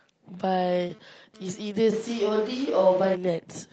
but it's either C_O_D or by Nets